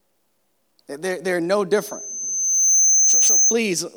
They're, they're no different. So, so please,